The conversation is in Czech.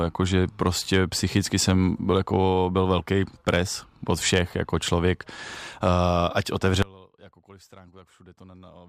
jakože prostě psychicky jsem byl jako, byl velký pres od všech jako člověk, eh, ať otevřel